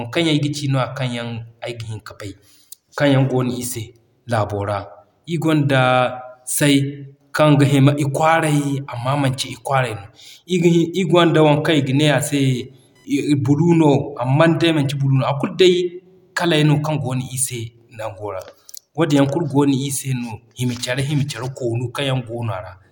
kaŋ yaŋ ayga ci nooya kaŋ yaŋ ayga hin ka bay kaŋ yaŋ goono iri se laabo ra. Iri gonda say kaŋ ga hima i kwaarey amma manci i kwaarey no. I gonda waŋ kaŋ se i ga ne blue amman day manci blue no. A kulu day kala yaŋ day no kaŋ goono ir se nango ra. Wadin yaŋ kulu goo ir se no hima care hima care koonu kaŋ yaŋ goono ra.